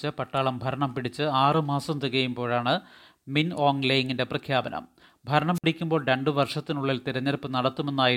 പട്ടാളം ഭരണം പിടിച്ച് ആറുമാസം തികയുമ്പോഴാണ് മിൻ ഓങ് ലേങ്ങിന്റെ പ്രഖ്യാപനം ഭരണം പിടിക്കുമ്പോൾ രണ്ടു വർഷത്തിനുള്ളിൽ തിരഞ്ഞെടുപ്പ് നടത്തുമെന്നായിരുന്നു